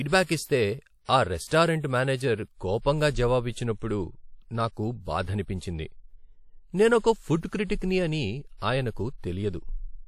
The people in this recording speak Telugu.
బ్యాక్ ఇస్తే ఆ రెస్టారెంట్ మేనేజర్ కోపంగా జవాబిచ్చినప్పుడు నాకు బాధనిపించింది. నేను ఒక ఫుడ్ క్రిటిక్ని అని ఆయనకు తెలియదు.